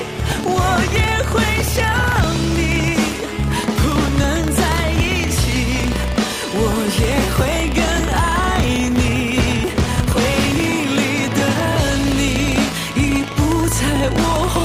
我